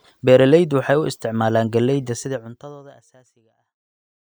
Beeraleydu waxay u isticmaalaan galleyda sida cuntadooda aasaasiga ah.